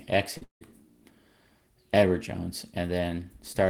exited Edward Jones and then started